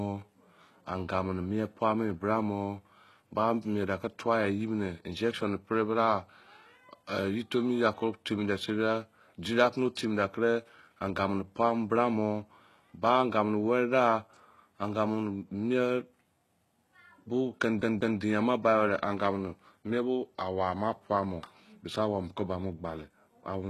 mo anga miin mie puai bra moh ba mie de ke tuai eyini injection peri bin eyi temiyi ake o tenin de ke diri ake otemi de keh anga mini pua mi bra mou bah anga mini weri mi bra mo anga mini mie bo keni deri ama bai weri anga mini mei bo awou ama pua mo bise awiu mini ke ba mu gbali awou